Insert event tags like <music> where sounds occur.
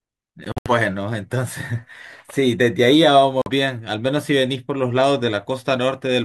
Eh, Bueno, entonces, <laughs> sí, desde ahí ya vamos bien. Al menos si venís por los lados de la costa norte del